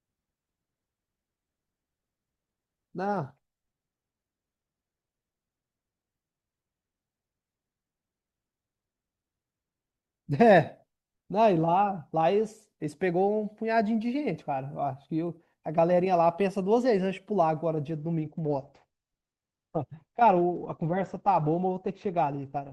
Não. É. Não, e lá, lá eles, eles pegou um punhadinho de gente, cara. Eu acho que eu- a galerinha lá pensa duas vezes antes de pular agora, dia de domingo com moto. Cara, o- a conversa tá boa, mas eu vou ter que chegar ali, cara.